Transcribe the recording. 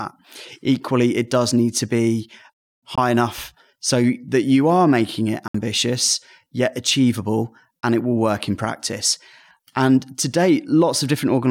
that. Equally, it does need to be high enough so that you are making it ambitious yet achievable and it will work in practice. And to date, lots of different